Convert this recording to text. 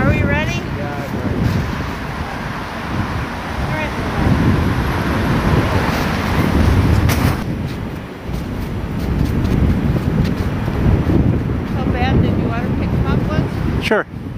Sure.